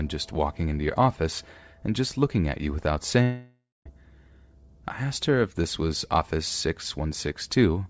just walking into your office and just looking at you without saying I asked her if this was Office 6162,